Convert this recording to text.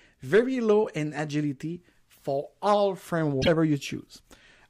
very low in agility for all frameworks, whatever you choose.